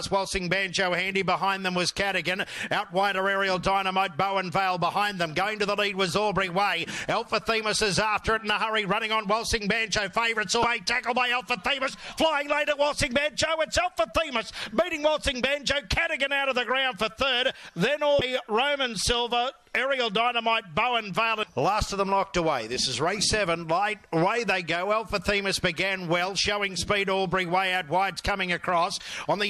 Waltzing Banjo handy behind them was Cadigan. Out wider Aerial Dynamite, Bowen Vale behind them. Going to the lead was Albury Way. Alpha Themis is after it in a hurry, running on Waltzing Banjo. Favourites all Way tackled by Alpha Themis, flying late at Waltzing Banjo. It's Alpha Themis beating Waltzing Banjo. Cadigan out of the ground for third. Then Albury Way, Roman Silver. Aerial Dynamite, Bowen Vale. Last of them locked away. This is race seven. Light way they go. Alpha Themis began well, showing speed. Albury way out wide's coming across. On the